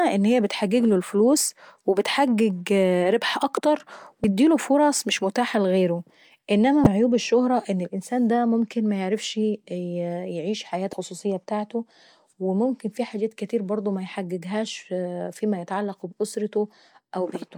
ان هي بتحققله افلوس وبتحقق ربح اكتروبتديله فرص مش متاحة لغيره. انما عيوب الشهرة ان الانسان دا ممكن ميعرفشي ايعيش حياة الخصوصية ابتاعته وممكن في حاجات كاتيرة ميحققهاش فيما يتعلق بأسرته، او بيته..